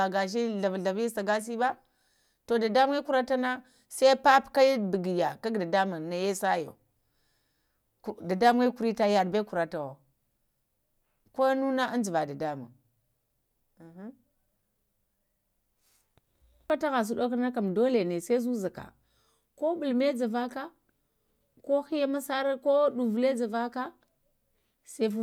gashə da gwe sa ga si ba to dadamuŋmə korata bavona sai papuka naya buguwa kga dadamuŋm naya sayo, dadamuŋmə kwirata yaɗa bawo kuratawo, konuna juva-dadamuŋya, aham, wurka taha suɗoka na kam dola nə sai zəzaka, ko ɓulmə javaka, ko hiya masara, ko ɗuvula javaka, sai fan